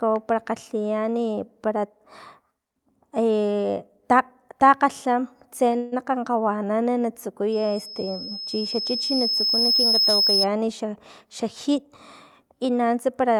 kawau para kgalhiyani para tak- taakgalham tse na kgankgawanan na- na tsukuy este chi xa chichi ma tsukay kinkatawakayan ani xa- xin y na nuts para